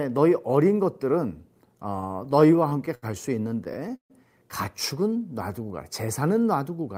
너희 어린 것들은 어, 너희와 함께 갈 수 있는데 가축은 놔두고 가라. 재산은 놔두고